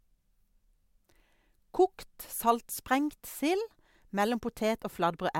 Kokt saltsprengt sild mellom potet og flatbrød